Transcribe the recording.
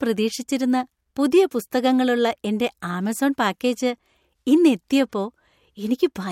പ്രതീക്ഷിച്ചിരുന്ന പുതിയ പുസ്തകങ്ങളുള്ള എന്‍റെ ആമസോൺ പാക്കേജ് ഇന്ന് എത്തിയപ്പോ എനിക്ക്